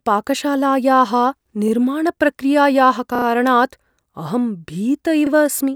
माड्युलर्पाकशालायाः निर्माणप्रक्रियायाः कारणात् अहं भीत इव अस्मि।